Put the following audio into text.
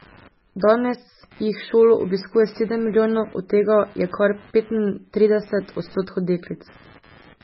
Danes jih šolo obiskuje sedem milijonov, od tega je kar petintrideset odstotkov deklic.